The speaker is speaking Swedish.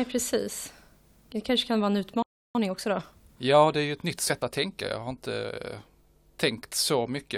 precis. Det kanske kan vara en utmaning också då? Ja, det är ju ett nytt sätt att tänka. Jag har inte eh, tänkt så mycket